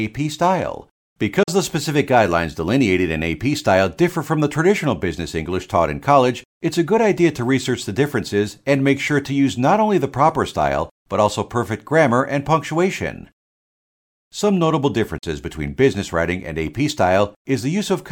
AP Style. Because the specific guidelines delineated in AP Style differ from the traditional business English taught in college, it's a good idea to research the differences and make sure to use not only the proper style, but also perfect grammar and punctuation. Some notable differences between business writing and AP style is the use of